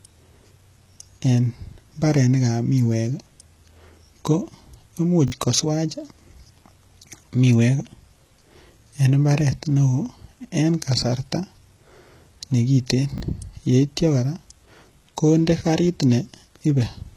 en imbarenikab miwek ii koimuch koswach miwek en imbaret neo en kasarta nekiten yeitio koraa konde karit neibe